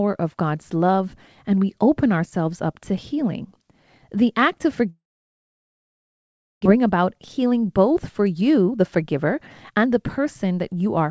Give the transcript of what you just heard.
of God's love, and we open ourselves up to healing. The act of forgiving bring about healing both for you, the forgiver, and the person that you are